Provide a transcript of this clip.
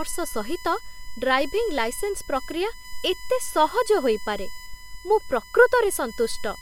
ସହିତ driving licence ପ୍ରକ୍ରିୟା ଏତେ ସହଜ ହୋଇପାରେ। ମୁଁ ପ୍ରକୃତରେ ସନ୍ତୁଷ୍ଟ!